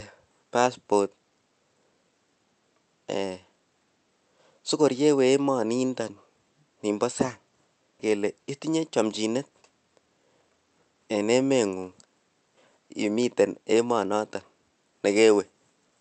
passport eeh sikor yeewee emoni ndo nibo sang kele itinyee chomchinet en emengung imiten emonoton nekewe.